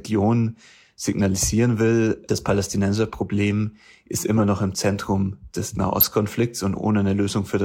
Region signalisieren will, das Palästinenserproblem ist immer noch im Zentrum des Nahostkonflikts und ohne eine Lösung für